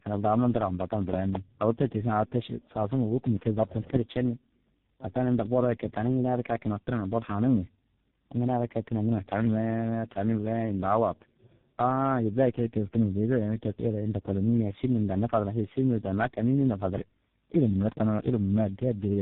ina daa mundu ru ambadiŋire burayine. Au tiisiŋa au te ši saasuma wôkima kii zaptin ter cen ni au taani inda bor ai kee tani ŋila ara kaa a kinaa tiriŋa bor haaniŋire? Ŋila ara kaa a kinaa niri ŋa tani miree tani miree yi ni dau wau tira. Ãã ize ai kee kee ru tururume bêire yi ni ke- i tee re inta kolonii ñiŋa sîri num danni fadiriŋa, hêe sîri dannaa tani înni nufadir ilim mire taŋoo ilim mire addii addii ru